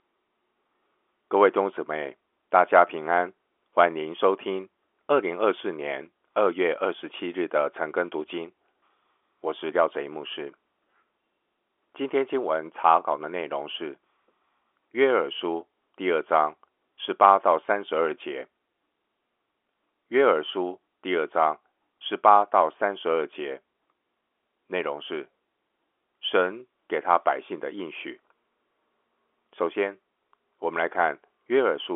各位弟兄姊妹，大家平安，欢迎收听二零二四年二月二十七日的晨更读经。我是廖哲一牧师。今天经文查考的内容是《约尔书》第二章十八到三十二节，《约尔书》第二章十八到三十二节内容是神给他百姓的应许。首先。我们来看约珥书